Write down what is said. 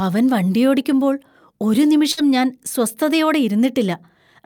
അവൻ വണ്ടിയോടിക്കുമ്പോൾ ഒരു നിമിഷം ഞാൻ സ്വസ്ഥതയോടെ ഇരുന്നിട്ടില്ല.